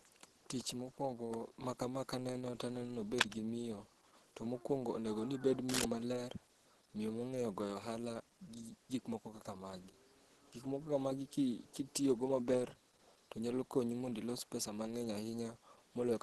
Tich mokwongo ma kama kaneno taneno nober gi miyo. To mokwongo onego nibed miyo malerm, miyo mong'eyo goyo ohala gi gik moko kaka magi. Gik moko kaka magi ki kitiyogo maber to nyalo konyi mondilos pesa mang'eny ahinya, moloyo